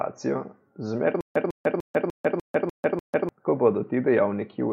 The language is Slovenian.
inflacijo, zmerno ko bodo ti dejavniki